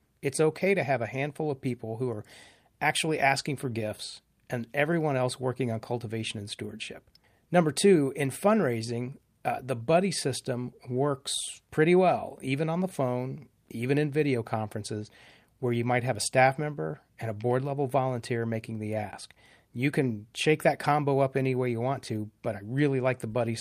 It's okay to have a handful of people who are actually asking for gifts and everyone else working on cultivation and stewardship. Number two, in fundraising, uh, the buddy system works pretty well, even on the phone, even in video conferences, where you might have a staff member and a board level volunteer making the ask you can shake that combo up any way you want to, but I really like the buddy